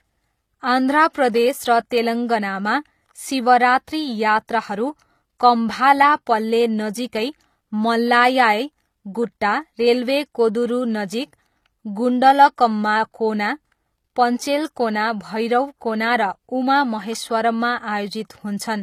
आन्ध्र प्रदेश र तेलङ्गानामा, शिवरात्रि यात्राहरू कम्भालापल्ले नजिकै मल्ल्याय गुट्टा, रेलवे कोदुरूनजिक गुन्डलकम्मा कोना, पेन्चलकोना, भैरवकोना र उमा महेश्वरममा आयोजित हुन्छन्।